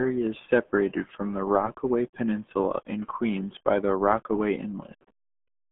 area is separated from the Rockaway Peninsula in Queens by the Rockaway Inlet.